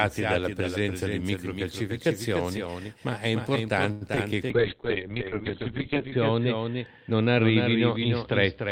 evidenziati dalla presenza di microcalcificazioni, ma è importante che queste microcalcificazioni non arrivino in stretta